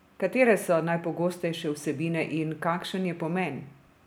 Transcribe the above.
Katere so najpogostejše vsebine in kakšen je pomen?